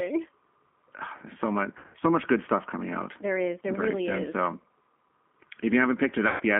so much so much good stuff coming out. There is. There really soon. is. So if you haven't picked it yet,